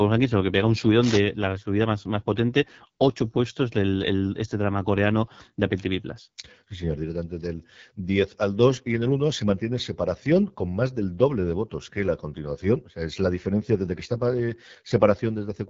sino que pega un subidón de la subida más, más potente, ocho puestos del este drama coreano de Apple TV Plus. Sí, señor, directamente del 10 al 2 y en el 1 se mantiene separación con más del doble de votos que la continuación. O sea, es la diferencia desde que está eh, separación desde hace